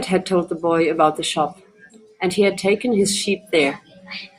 had told the boy about the shop, and he had taken his sheep there.